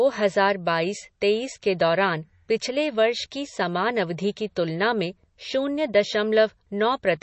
हज़ार बाइस तेइस के दौरान पिछले वर्ष की समान अवधि की तुलना में शून्य दशमलव नौ